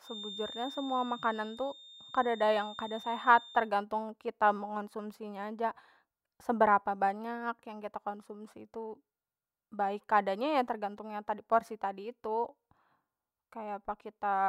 Sebujurnya semua makanan tu kadada yang kada sehat tergantung kita yang mengonsumsi nya ja, seberapa banyak yang kita konsumsi tu baik kada nya ya tergantung ya porsi tadi itu, kaya apa kita